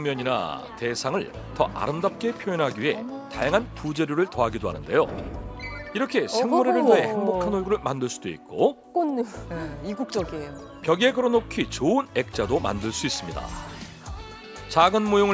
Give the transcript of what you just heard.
장면이나 대상을 더 아름답게 표현하기 위해 다양한 부재료를 더하기도 하는데요. 이렇게 생머리를 더해 행복한 얼굴을 만들 수도 있고 꽃눈 네, 이국적이에요. 벽에 걸어놓기 좋은 액자도 만들 수 있습니다. 작은 모형을